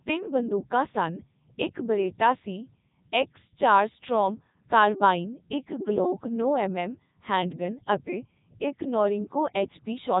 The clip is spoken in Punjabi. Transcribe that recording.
ਤਿੰਨ ਬੰਦੂਕਾਂ ਸਨ ਇੱਕ ਬੇਰੇਟਾ ਸੀ ਐਕਸ ਚਾਰ ਸਟੋਰਮ ਕਾਰਬਾਈਨ, ਇੱਕ ਗਲੋਕ ਨੌ ਐੱਮ ਐੱਮ ਹੈਂਡਗਨ ਅਤੇ ਇੱਕ ਨੌਰਿੰਕੋ ਐੱਚ.ਪੀ